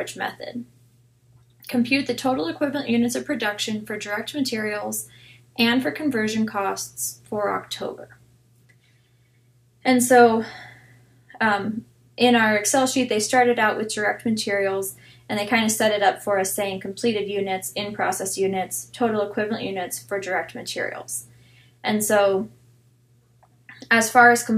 method compute the total equivalent units of production for direct materials and for conversion costs for October. And so um, in our Excel sheet, they started out with direct materials and they kind of set it up for us saying completed units, in-process units, total equivalent units for direct materials. And so as far as